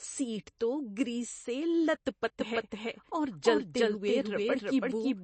set تو grease سے لت پت ہے اور جلتے ہوئے ربڑ کی بو